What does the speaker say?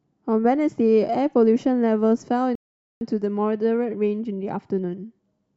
on Wednesday air pollution levels fell into the moderate range in the afternoon